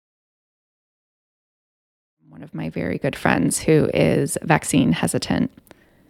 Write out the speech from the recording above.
I got a text message last week from one of my very good friends who is vaccine hesitant.